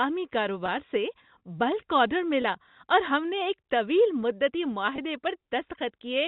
کاروبار سے bulk order ملا اور ہم نے ایک طویل مدتی معاہدے پر دستخط کیے